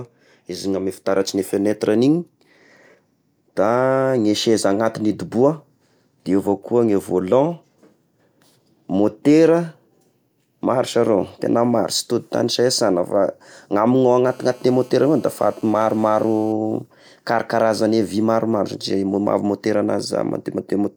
izy amy fitaratry ny fenêtre agniny, da ny seza agnatiny hidoboa, de eo avao koa ny volan, môtera, maro saro tegna maro, sy toa tagnisay sana fa namignao anaty lamôteragny ao da afy maromaro karakarazagny vy maromaro satria io mo maha môtera azy na môtera,